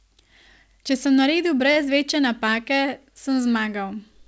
Če sem naredil brez večje napake, sem zmagal.